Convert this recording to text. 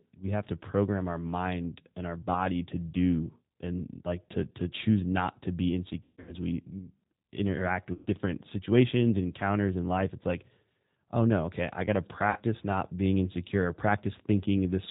we have to program our mind and our body to do, and like to to choose not to be insecure as we interact different situations and encounters in life. It's like oh no, okay, I got to practice not being insecure, practice thinking this